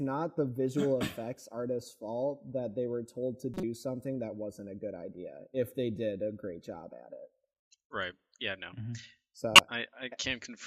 not the visual effects artist's fault that they were told to do something that wasn't a good idea if they did a great job at it right yeah no mm-hmm. so I, I can confirm